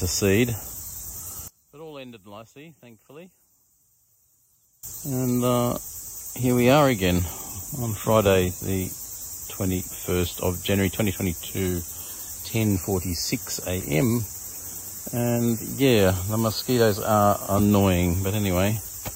intercede. But all ended nicely, thankfully. And uh, here we are again on Friday, the 21st of January 2022, 10.46 a.m. And yeah, the mosquitoes are annoying, but anyway,